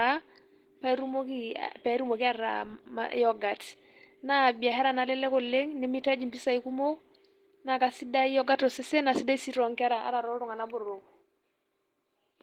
paaitumoki peetumoki ataa mm yogat. Naa biashara nalelek oleng' nemeitaji empisai kumok oleng' naa kesidai yogat to sesen naa sidai sii too Nkera ata tooltung'anak botorok.